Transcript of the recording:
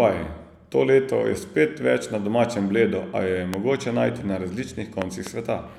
Dubaj, to leto je spet več na domačem Bledu, a jo je mogoče najti na različnih koncih sveta.